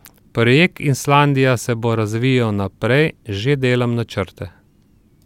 Projekt Islandija se bo razvijal naprej, že delam načrte.